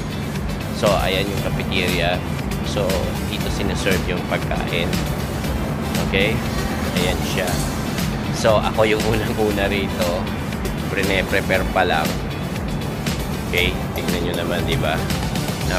So, ayan yung cafeteria. So, dito sineserve yung pagkain. Okay? Ayan siya. So, ako yung unang-una rito. Pre-prepare pa lang. Okay? Tingnan nyo naman, di ba?